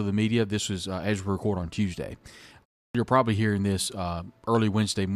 the media. This was uh, as we record on Tuesday. So you're probably hearing this uh, early Wednesday